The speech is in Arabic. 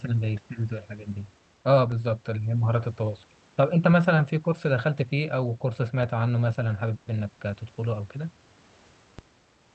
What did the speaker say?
مثلا زي سكيلز والحاجات دي اه بالظبط اللي هي مهارات التواصل طب انت مثلا في كورس دخلت فيه او كورس سمعت عنه مثلا حابب انك تدخله او كده